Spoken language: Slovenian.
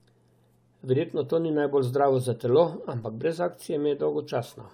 Verjetno to ni najbolj zdravo za telo, ampak brez akcije mi je dolgočasno.